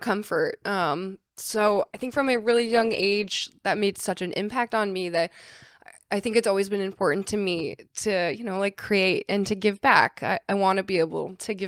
comfort. Um, so I think from a really young age, that made such an impact on me that I think it's always been important to me to, you know, like create and to give back. I, I want to be able to give